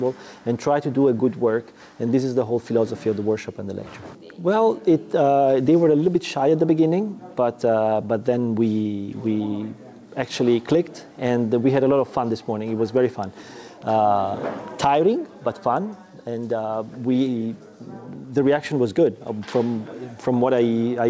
and try to do a good work and this is the whole philosophy of the workshop and the lecture well it uh, they were a little bit shy at the beginning but uh, but then we we actually clicked, and we had a lot of fun this morning. It was very fun. Uh, tiring, but fun, and uh, we, the reaction was good. Um, from, from what I, I